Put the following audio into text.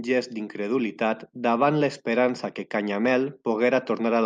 gest d'incredulitat davant l'esperança que Canyamel poguera tornar a